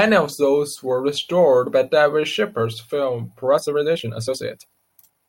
Many of those were restored by David Shepard's Film Preservation Associates.